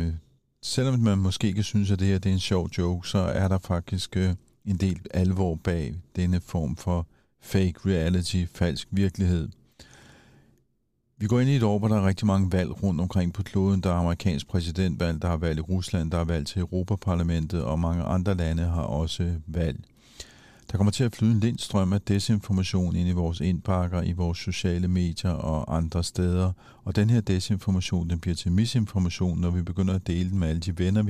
selvom man måske ikke synes, at det her det er en sjov joke, så er der faktisk øh, en del alvor bag denne form for fake reality, falsk virkelighed. Vi går ind i et år, hvor der er rigtig mange valg rundt omkring på kloden. Der er amerikansk præsidentvalg, der er valg i Rusland, der er valg til Europaparlamentet, og mange andre lande har også valg. Der kommer til at flyde en lind strøm af desinformation ind i vores indpakker, i vores sociale medier og andre steder. Og den her desinformation, den bliver til misinformation, når vi begynder at dele den med alle de venner, vi